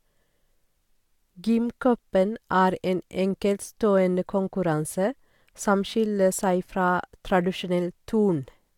Gymcupen er en enkeltstående konkurranse som skiller seg fra tradisjonell turn.